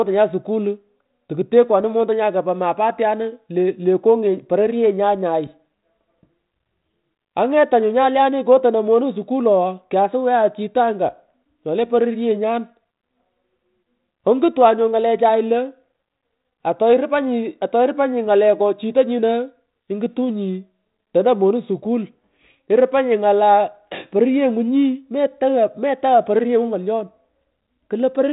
mondonyan sukul, tokute kwanu mondanyan kopa mapatyanu le le konge pororyenyan nyay angetanyu nyale ani kotonon monung sukul ooh kyasuweghan chitanga nyole pororyenyan ingalon ongutwan nyu ngalechay io aitorupanyi atoirupanyii ngaleko chito nyino ingutungi tono monung sukul irupangi ngala kuket ngala pororyenyan metagha pororyenyi ngolyon klo